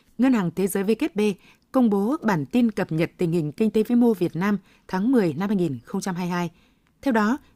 Ngân hàng Thế giới WB công bố bản tin cập nhật tình hình kinh tế vĩ mô Việt Nam tháng 10 năm 2022. Theo đó,